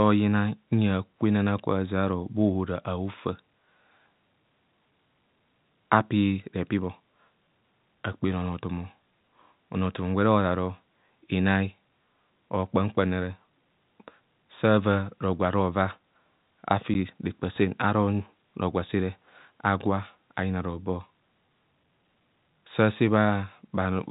oyina huyan akwenana kwe aræng aro bha hora aofa, apio repibho, akpene onotgum. Onoothum gwene ora ro inau, or kpamkpam nore sa ava rogwa raava afi rekoa sen arong rogwa sere ayina robo sa asebho bha bha